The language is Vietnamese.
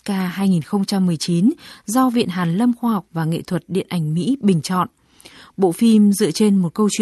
Oscar 2019 do Viện Hàn Lâm Khoa học và Nghệ thuật Điện ảnh Mỹ bình chọn. Bộ phim dựa trên một câu chuyện